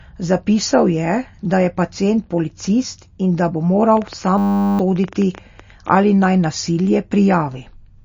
Zapisal je, da je pacient policist in da bo moral sam presoditi, ali naj nasilje prijavi.